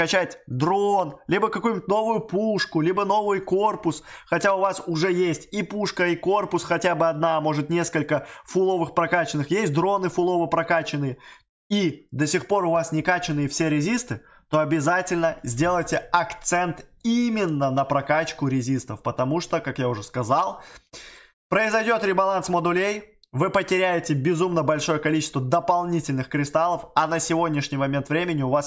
прокачать дрон, либо какую-нибудь новую пушку, либо новый корпус, хотя у вас уже есть и пушка, и корпус, хотя бы одна, может несколько фуловых прокачанных, есть дроны фулово прокачанные, и до сих пор у вас не качаны все резисты, то обязательно сделайте акцент именно на прокачку резистов, потому что, как я уже сказал, произойдет ребаланс модулей, вы потеряете безумно большое количество дополнительных кристаллов, а на сегодняшний момент времени у вас